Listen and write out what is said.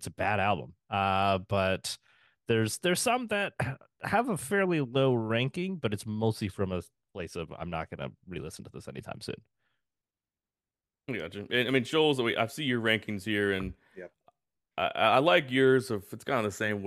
it's a bad album. Uh, but there's there's some that have a fairly low ranking, but it's mostly from a place of I'm not going to re-listen to this anytime soon. Gotcha. I mean, Joel's. I see your rankings here, and yep. I, I, like yours. If it's kind of the same